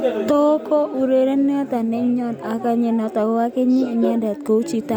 Toko urerenindet nenyon, akanyit noto ak akanyit inendet kou chito